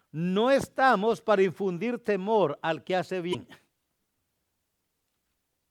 no estamos para infundir temor al que hace bien